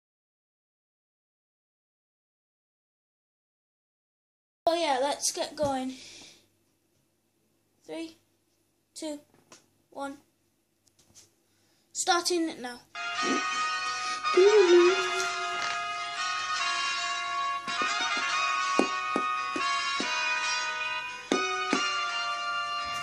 So yeah, let's get going. Three, two, one. Starting now.